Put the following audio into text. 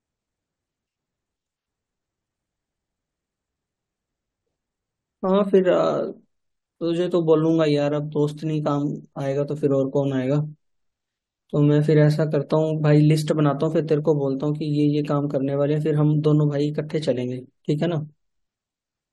हाँ फिर अ, तुझे तो बोलूंगा यार अब दोस्त नहीं काम आएगा तो फिर और कौन आएगा तो मैं फिर ऐसा करता हूँ भाई लिस्ट बनाता हूँ फिर तेरे को बोलता हूँ कि ये ये काम करने वाले हैं फिर हम दोनों भाई इकट्ठे चलेंगे ठीक है ना